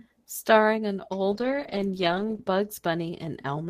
Starring an older and young Bugs Bunny and Elmer